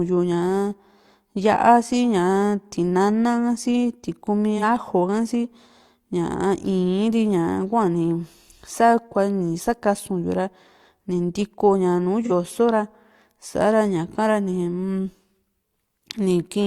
yu ña yá´a si ña tinana ha si tikumi ajo ha si ñaa ii´n ri ña kuani sakuasuu yura ni ntiko ña nùù yoso ra sa´ra ñaka ña nikiña